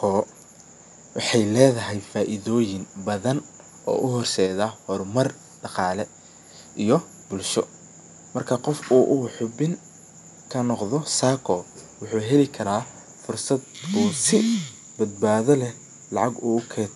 waxay Leethahay faithoyrn bathan oo u hrsetha hormar daqale iyo bulsho, marka qoofka xubin kanaqdoh sacco waxy heli karah Fursat oo si bathabatha leeh lacag ugu